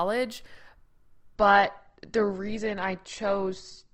college, but the reason I chose